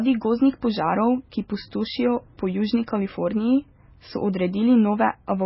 gozdnih požarov, ki pustošijo po južni Kaliforniji, so odredili nove